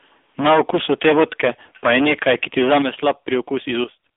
Na okusu te vodke pa je nekaj, ki ti vzame slab priokus iz ust.